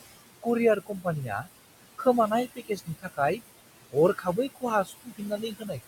करियार कम्पानिया खोमानाय पेकेजनि थाखाय हरखाबै खहा सुफुंफिन्नानै होनायखौ